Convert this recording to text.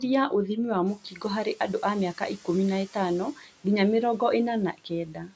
ya ũthimi wa mũkingo harĩ andũ a mĩaka ikũmi na ĩtano nginya mĩrongo ĩna na kenda